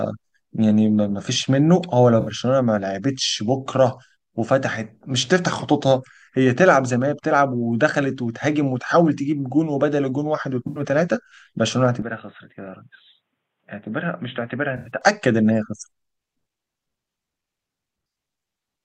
يعني ما ما فيش منه هو لو برشلونة ما لعبتش بكرة وفتحت مش تفتح خطوطها هي تلعب زي ما هي بتلعب ودخلت وتهاجم وتحاول تجيب جون وبدل الجون واحد واثنين وثلاثة برشلونة اعتبرها خسرت كده يا ريس اعتبرها مش تعتبرها تأكد ان هي خسرت